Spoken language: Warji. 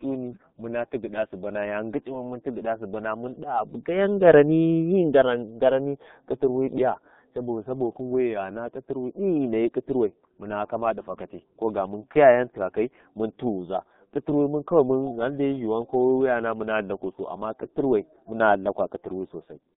ei, wurmu ci ndaka miyau.